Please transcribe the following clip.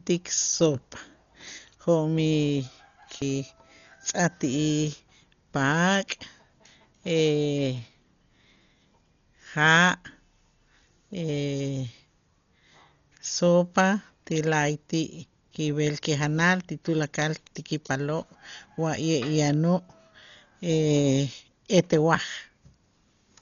sopa jo'mij kitz'ajti'ij p'ak ja' sopa ti la'ayti' kib'el kijanal ti tulakal ti kipaaloo' wa'ye' yanoo' etel waj.